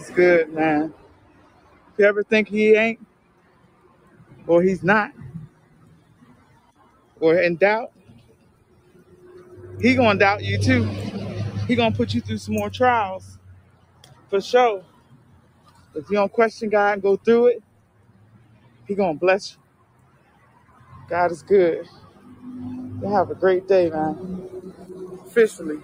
is good, man. If you ever think he ain't, or he's not, or in doubt, he gonna doubt you too. He gonna put you through some more trials, for sure. If you don't question God and go through it, he gonna bless you. God is good. You have a great day, man. Officially.